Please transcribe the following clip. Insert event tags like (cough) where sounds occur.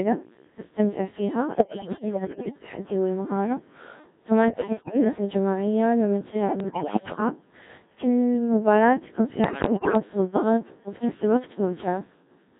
وجبة أساسية ،ويقدر الواحد يطبخه بطريقة مختلفة، والدجاج طعمه لذيذ ،ومتنوع، أقدر اعمل منه مشاوي، أو كبسة أو أي شيء (noise) مع هالنوعين أقدر أعيش.